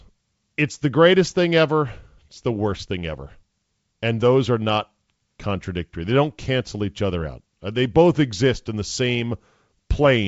It's the greatest thing ever. It's the worst thing ever. And those are not contradictory. They don't cancel each other out. Uh, they both exist in the same plane